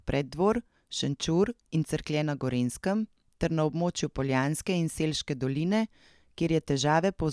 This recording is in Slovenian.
Preddvor, Šenčur in Cerklje na Gorenjskem ter na območju Poljanske in Selške doline, kjer je težave